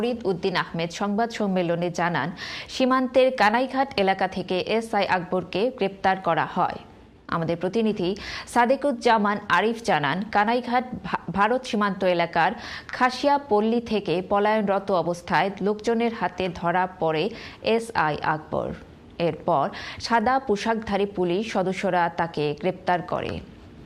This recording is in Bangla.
ফরিদ উদ্দিন আহমেদ সংবাদ সম্মেলনে জানান সীমান্তের কানাইঘাট এলাকা থেকে এস আই আকবরকে গ্রেপ্তার করা হয় আমাদের প্রতিনিধি সাদেকুজ্জামান আরিফ জানান কানাইঘাট ভারত সীমান্ত এলাকার খাসিয়া পল্লী থেকে পলায়নরত অবস্থায় লোকজনের হাতে ধরা পড়ে এস আই আকবর এরপর সাদা পোশাকধারী পুলিশ সদস্যরা তাকে গ্রেপ্তার করে